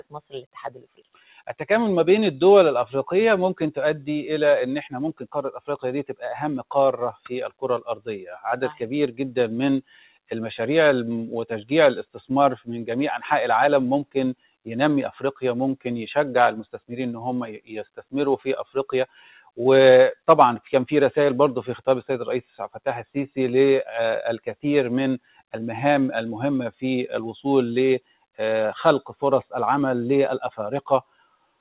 مصر للاتحاد الافريقي التكامل ما بين الدول الافريقيه ممكن تؤدي الى ان احنا ممكن قاره افريقيا دي تبقى اهم قاره في الكره الارضيه عدد صحيح. كبير جدا من المشاريع وتشجيع الاستثمار من جميع انحاء العالم ممكن ينمي افريقيا ممكن يشجع المستثمرين ان هم يستثمروا في افريقيا وطبعا كان في رسائل برضه في خطاب السيد الرئيس الفتاح السيسي للكثير من المهام المهمه في الوصول لخلق فرص العمل للافارقه